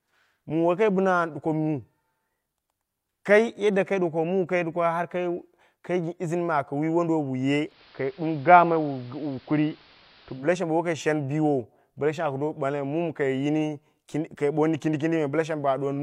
mumi wokai binan and duko mu. Kai yadda kai duwaka mu kai doka har kai gin izni aka wi wonduwoi we ye, kai dum gamai wu kuri, bla shang bo wai kai shen biwon aka do almai mu mi kai yini, kai boni kindi kindi me, bla shang ba duwoni